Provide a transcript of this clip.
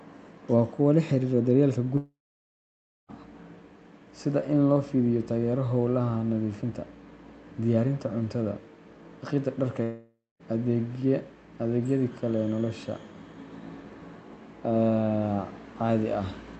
wa kuwo laa xariiro daryelka sida iin lofidiiyo tagero howlaha nadifiinta diyariinta cuntaada daqida dharka adeegyada Kale ee nolasha cadiga ah